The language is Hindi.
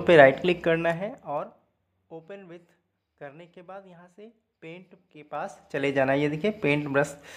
पे राइट क्लिक करना है और ओपन विथ करने के बाद यहाँ से पेंट के पास चले जाना है ये देखिए पेंट ब्रश